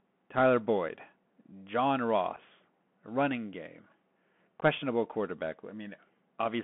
Tyler Boyd, John Ross, running game, questionable quarterback. I mean, obviously,